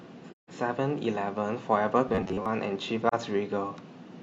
Seven Eleven Forever twenty one and Chivas Regal